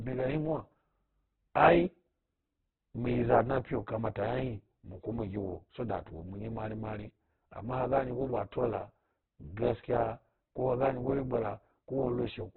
ebmyi ge hni mwa, aiji, mi yi za dna e pi’o, kamata yna hn mi ku mi giwo so that wo bmya mari-mari. Ama he ga nyigo wyigbe la, ko wo lo she, ko